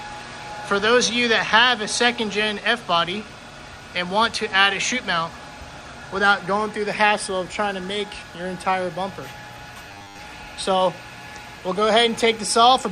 for those of you that have a second gen F-body and want to add a chute mount without going through the hassle of trying to make your entire bumper. So we'll go ahead and take this off or